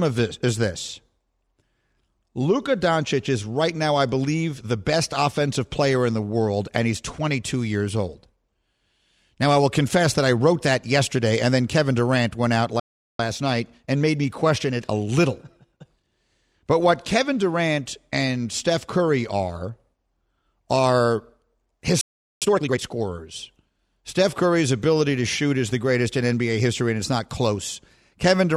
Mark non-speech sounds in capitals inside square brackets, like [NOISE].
of this is this. Luka Doncic is right now, I believe, the best offensive player in the world, and he's 22 years old. Now, I will confess that I wrote that yesterday, and then Kevin Durant went out last night and made me question it a little. [LAUGHS] but what Kevin Durant and Steph Curry are, are historically great scorers. Steph Curry's ability to shoot is the greatest in NBA history, and it's not close. Kevin